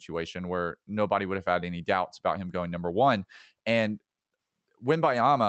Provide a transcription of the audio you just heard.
situation where nobody would have had any doubts about him going number one. And Wembanyama,